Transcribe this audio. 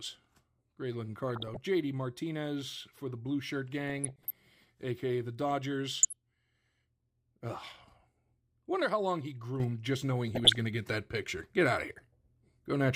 Great looking card, though. JD Martinez for the Blue Shirt Gang, aka the Dodgers. Ugh, Wonder how long he groomed just knowing he was going to get that picture. Get out of here. Go natural.